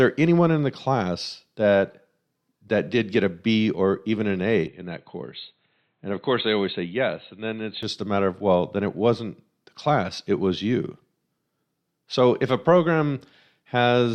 there anyone in the class that that did get a B or even an A in that course? And of course, they always say yes. And then it's just a matter of, well, then it wasn't the class, it was you. So if a program has